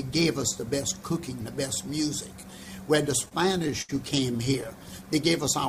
gave us the best cooking, the best music. We had the Spanish who came here. They gave us our